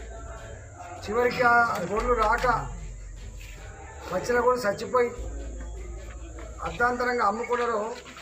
చివరికి ఆ గోళ్ళు రాక వచ్చిన కూడా చచ్చిపోయి అర్ధాంతరంగా అమ్ముకున్నారు